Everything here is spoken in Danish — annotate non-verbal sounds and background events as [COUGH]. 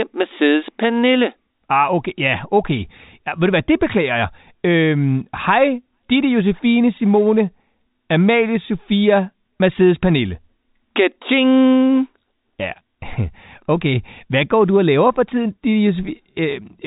Mercedes, Pernille. Ah, okay. Ja, okay. Ja, ved du hvad, det beklager jeg. Øhm, hej, Ditte, Josefine, Simone, Amalie, Sofia, Mercedes, Pernille. Kaching! Ja, [LAUGHS] okay. Hvad går du og laver for tiden, Ditte, Josefine? Øh,